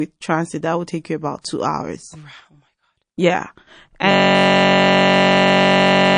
transit, that would take you about 2 hours. Oh my god. Yeah. And